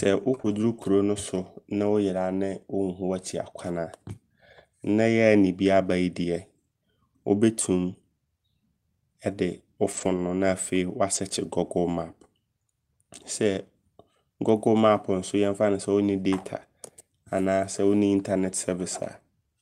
Sɛ wo kɔduru kuro no so ne woyera ne wonhu w'akyi akwane a. Nnɛ yi a anibue aba yi deɛ, wobɛtim ɛde wo phone na afei woasearch google map. Sɛ google map nso yɛmfa no sɛ wo nni data. Anaasɛ wonni internet service a